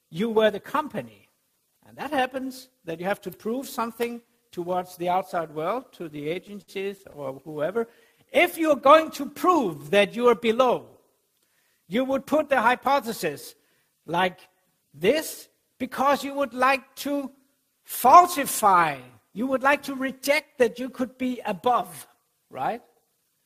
you were the company, and that happens, that you have to prove something towards the outside world, to the agencies or whoever, if you're going to prove that you are below, you would put the hypothesis like this because you would like to falsify, you would like to reject that you could be above, right?